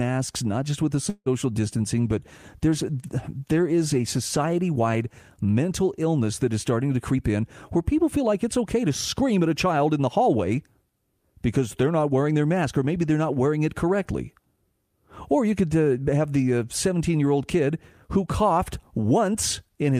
masks, not just with the social distancing, but there's there is a society-wide mental illness that is starting to creep in where people feel like it's okay to scream at a child in the hallway because they're not wearing their mask or maybe they're not wearing it correctly. Or you could uh, have the 17-year-old uh, kid who coughed once in his